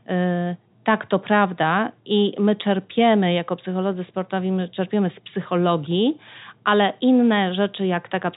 E, tak, to prawda i my czerpiemy, jako psycholodzy sportowi, my czerpiemy z psychologii, ale inne rzeczy jak taka